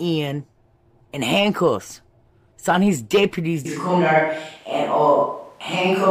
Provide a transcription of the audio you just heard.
in in handcuffs. Son, his deputies to come there and uh handcuff